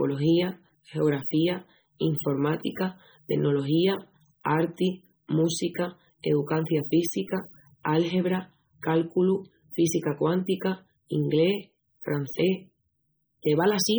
Antropología, Geografía, Informática, Tenología, Arti, Música, Educancia Física, Álgebra, Cálculu, Física Quántica,... inglés, francés... te val assina?